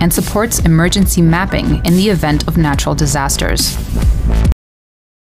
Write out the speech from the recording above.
and supports emergency mapping in the event of natural disasters.